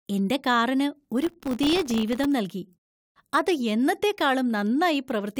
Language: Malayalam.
എന്‍റെ കാറിന് ഒരു പുതിയ ജീവിതം നൽകി; അത് എന്നത്തേക്കാളും നന്നായി